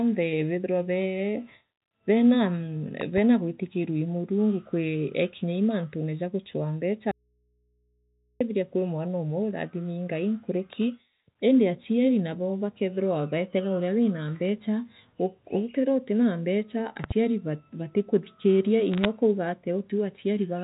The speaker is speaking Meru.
bonthe beethirwa bee bena gwitikirua ii murungu kwi kinya ii mantune ja guchoa mbecha uketheria kwi mwaana omwe urathimu iii ngai nkuruki, lindi aciari nabo bakethira beetega urea wina mbela, weethirwa athira mbecha, aciari batikuthikiria, inya ukaugu atea utio aciari